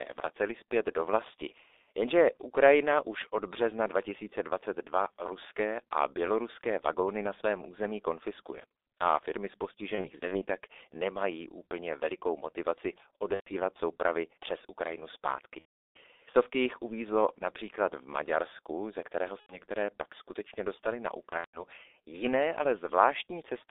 vracely zpět do vlasti. Jenže Ukrajina už od března 2022 ruské a běloruské vagóny na svém území konfiskuje. A firmy z postižených zemí tak nemají úplně velikou motivaci odesílat soupravy přes Ukrajinu zpátky. Stovky jich uvízlo například v Maďarsku, ze kterého se některé pak skutečně dostali na Ukrajinu, jiné ale zvláštní cestou